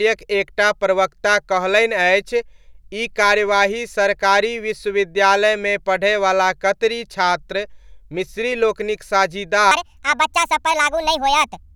एक टा प्रवक्ता कहलनि अछि ई कार्यवाही सरकारी विश्वविद्यालयमे पढ़यवला कतरी छात्र, मिस्री लोकनिक साझीदार आ बच्चासबपर लागू नहि होयत।